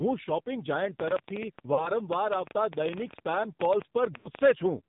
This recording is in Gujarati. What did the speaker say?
હું શોપિંગ જાયન્ટ તરફથી વારંવાર આવતા દૈનિક સ્પેમ કોલ્સ પર ગુસ્સે છું.